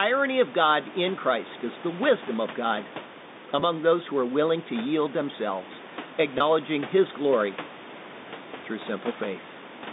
irony of God in Christ is the wisdom of God among those who are willing to yield themselves, acknowledging His glory through simple faith.